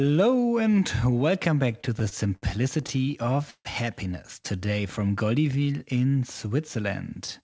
Hello and welcome back to the Simplicity of Happiness, today from Goldiville in Switzerland.